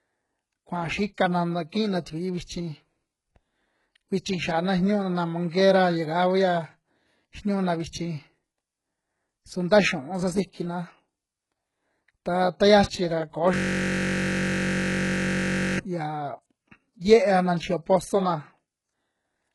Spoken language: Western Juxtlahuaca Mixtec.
kuaa xikana nta kiina tikui vichi, vichi kixiana xiniuna manguera yaka kuya xiniuna vichi, su nta xiu'un sasikina taa ta xiachi ra koo ya yeana nixiyo pozona